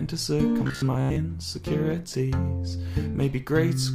to succumb to my insecurities maybe grade